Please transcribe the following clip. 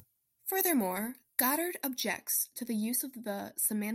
Furthermore, Goddard objects to the use of the "semantically